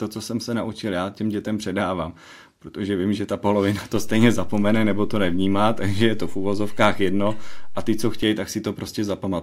to, co jsem se naučil, já těm dětem předávám protože vím, že ta polovina to stejně zapomene nebo to nevnímá, takže je to v uvozovkách jedno a ty, co chtějí, tak si to prostě zapamatují.